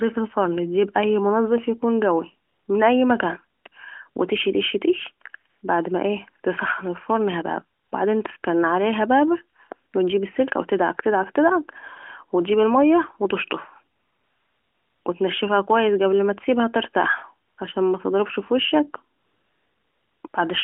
الفرن ، تجيب اي منظف يكون قوي من أي مكان ،و تش تش تش بعد ما اية ؟ تسخن الفرن هبابه بعدين تستني عليه هبابه ...و تجيب السلكه و تدعك تدعك تدعك و تجيب المية و تشطف و تنشفها كويس قبل ماتسيبها ترتاح علشان متضربش في وشك بعد